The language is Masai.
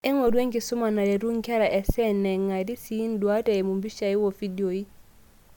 Eng'oru enkisuma naretu inkera e SEND neng'ari sii induat eimu mpishai wofidioi.